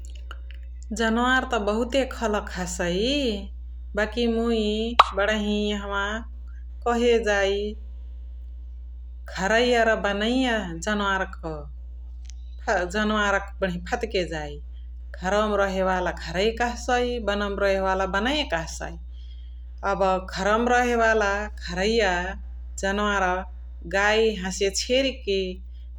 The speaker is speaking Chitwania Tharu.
जनावर त बहुते खलक हसै बकी मुइ बडही याहावा कहे जाइ घरैया र बनैया जनावर क जनावर क बडही फदके जाई । घरौमा रहेवाला घरैया कहसै, बनौमा रहेवाला बनैया कहसै । अब घरौमा रहेवाला घरैया जनावर गाई हसे छेरी कि